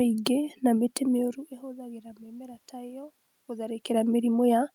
mĩingĩ na mĩtĩ mĩũru ĩhũthagĩra mĩmera ta ĩyo gũtharĩkĩra mĩrimũ ya